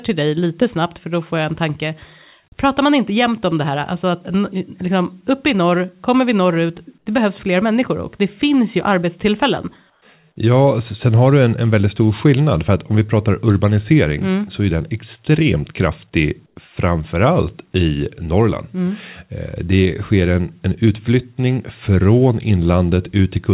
till dig lite snabbt för då får jag en tanke pratar man inte jämt om det här, alltså att liksom, upp i norr, kommer vi norrut, det behövs fler människor och det finns ju arbetstillfällen. Ja, sen har du en, en väldigt stor skillnad för att om vi pratar urbanisering mm. så är den extremt kraftig framförallt i Norrland. Mm. Eh, det sker en, en utflyttning från inlandet ut till